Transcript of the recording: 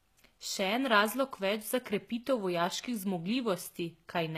Še en razlog več za krepitev vojaških zmogljivosti, kajne?